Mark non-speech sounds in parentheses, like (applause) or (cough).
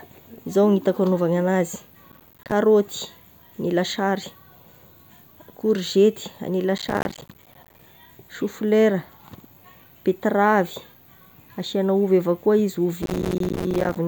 zao no gn'hitako agnaovagny anazy: karaoty ny lasary, korizety ny lasary, soflera, betteravy, asiagnao ovy avy akao izy, ovy (hesitation) avy